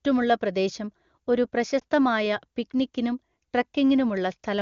ചുറ്റുമുള്ള പ്രദേശം ഒരു പ്രശസ്തമായ പിക്നിക്കിനും ട്രെക്കിങ്ങിനുമുള്ള സ്ഥലമാണ്.